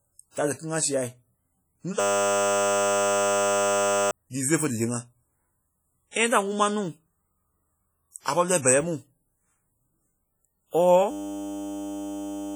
da dí kíli ŋá sîai núu lii sêe fé díyee ŋá. Any time ŋúma nuu a pɔ̂ri lɔ́i bɛ́rɛi mu Ɔ̂ɔ,